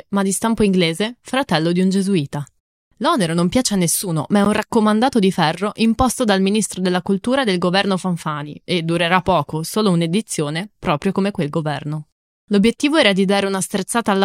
ma di stampo inglese, fratello di un gesuita. L'onero non piace a nessuno, ma è un raccomandato di ferro imposto dal ministro della cultura del governo Fanfani e durerà poco, solo un'edizione, proprio come quel governo. L'obiettivo era di dare una sterzata alla